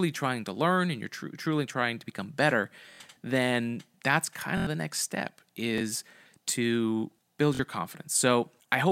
trying to learn and you're tr- truly trying to become better then that's kind of the next step is to build your confidence so i hope